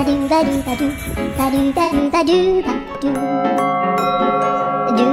do ba do ba do ba do ba do ba do ba do do